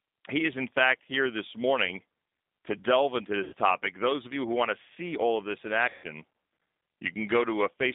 he is, in fact, here this morning to delve into this topic. Those of you who want to see all of this in action, you can go to a uh,